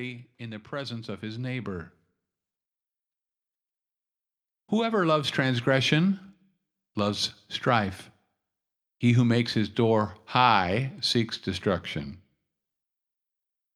in the presence of his neighbor. Whoever loves transgression loves strife. He who makes his door high seeks destruction.